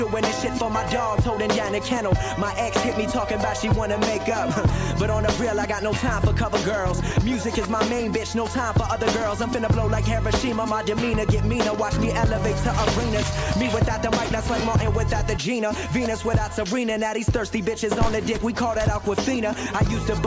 doing this shit for my dogs, holding down the kennel. My ex hit me talking about she wanna make up. but on the real, I got no time for cover girls. Music is my main bitch, no time for other girls. I'm finna blow like Hiroshima, my demeanor get meaner. Watch me elevate to arenas. Me without the mic, that's like Martin without the Gina. Venus without Serena, now these thirsty bitches on the dick, we call that Aquafina. I used to